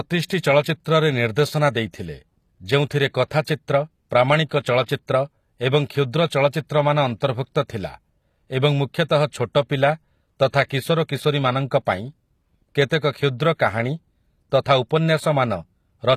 ଛତିଶଟି ଚଳଚ୍ଚିତ୍ରରେ ନିର୍ଦ୍ଦେଶନା ଦେଇଥିଲେ, ଯେଉଁଥିରେ କଥାଚିତ୍ର, ପ୍ରାମାଣିକ ଚଳଚ୍ଚିତ୍ର ଏବଂ କ୍ଷୁଦ୍ର ଚଳଚ୍ଚିତ୍ରମାନ ଅନ୍ତର୍ଭୁକ୍ତ ଥିଲା ଏବଂ ମୁଖ୍ୟତଃ ଛୋଟପିଲା ତଥା କିଶୋରକିଶୋରୀମାନଙ୍କ ପାଇଁ, କେତେକ କ୍ଷୁଦ୍ର କାହାଣୀ ତଥା ଉପନ୍ୟାସମାନ